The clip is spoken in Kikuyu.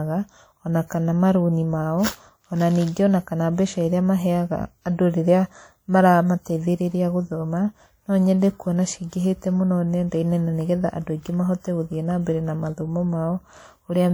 ona kana marũni mao, ona ningĩ ona kana mbeca irĩa maheaga andũ rĩrĩa maramateithĩrĩria gũthoma, no nyende kuona cingĩhĩte mũno nenda-inĩ na nĩ getha andũ aingĩ mahote gũthiĩ na mbere na mathomo mao ũrĩa